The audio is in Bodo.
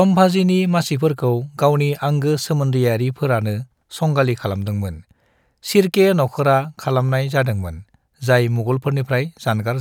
संभाजीनि मासिफोरखौ गावनि आंगो सोमोन्दोयारिफोरानो संगालि खालामदोंमोन , शिर्के नखोरा खालामनाय जादोंमोन, जाय मुगलफोरनिफ्राय जानगार